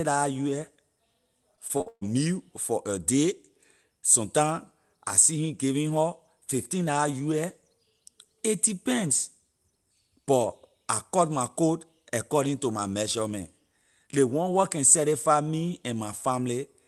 la us for a meal for a day sometime I see him giving her fifteen la us it depends but I cut my coat according to my measurement ley one wor can satisfy me and my family